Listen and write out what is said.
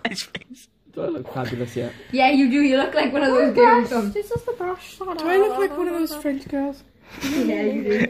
his face. Do I look fabulous yet? Yeah, you do. You look like one of those oh, girls. This is the brush. Do I look like one of those French girls? Yeah, you do.